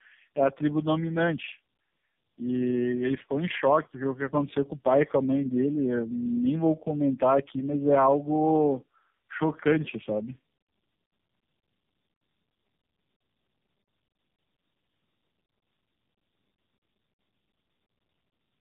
é a tribo dominante. E ele ficou em choque, porque o que aconteceu com o pai e com a mãe dele, eu nem vou comentar aqui, mas é algo chocante, sabe?